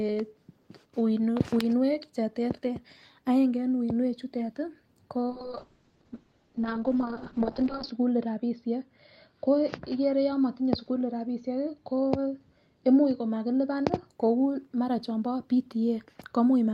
uingwek cheterter aenge en uingwek chutet tii ko anan ko motindoi sukulit rabishek ikere yon motinyee sukulit rabishek ko ko imuch komakilipan nii kou mara chombo PTA ko mara